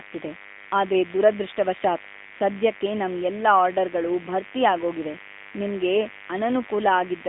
ಆದ್ರೆ ದುರದೃಷ್ಟವಶಾತ್, ಸದ್ಯಕ್ಕೆ ನಮ್ ಎಲ್ಲಾ ಆರ್ಡರ್‌ಗಳೂ ಭರ್ತಿ ಆಗೋಗಿವೆ. ನಿಮ್ಗೆ ಅನನುಕೂಲ ಆಗಿದ್ದಕ್ಕೆ